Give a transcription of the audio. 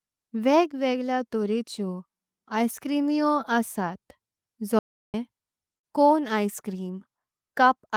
वेग वेगळ्या तोरेच्यो आइसक्रीम यो आसत जशे। Cone ice cream, cup